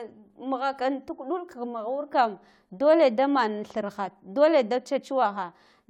magha kam an twa ɗul mughur kam dole dam an thirha dole da man tsetsuwaha